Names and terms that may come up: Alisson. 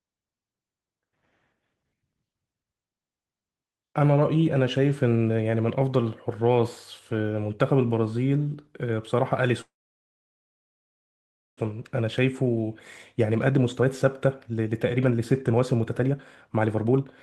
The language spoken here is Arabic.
أنا رأيي أنا شايف إن يعني من أفضل الحراس في منتخب البرازيل آه بصراحة أليسون أنا شايفه يعني مقدم مستويات ثابتة ل- لتقريبا لست مواسم متتالية مع ليفربول